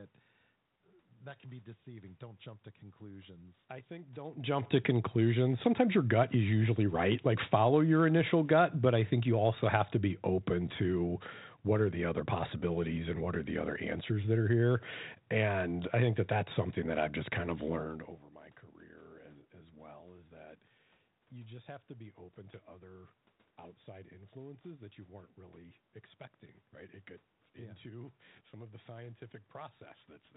that that can be deceiving. Don't jump to conclusions. I think don't jump to conclusions. Sometimes your gut is usually right. Like follow your initial gut, but I think you also have to be open to what are the other possibilities and what are the other answers that are here. And I think that that's something that I've just kind of learned over my career as as well is that you just have to be open to other outside influences that you weren't really expecting, right? It gets into yeah. some of the scientific process that's